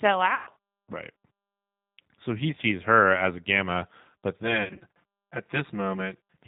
sell out. Right. So he sees her as a gamma, but then at this moment, he